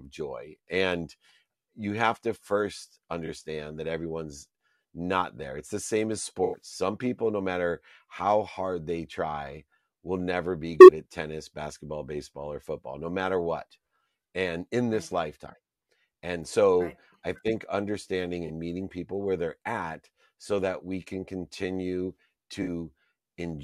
of joy. And you have to first understand that everyone's not there. It's the same as sports. Some people, no matter how hard they try, will never be good at tennis, basketball, baseball, or football, no matter what. And in this lifetime. And so right. I think understanding and meeting people where they're at so that we can continue to